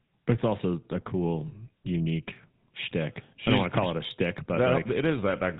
but it's also a cool, unique shtick. She's, I don't want to call it a shtick, but that, like, it is that that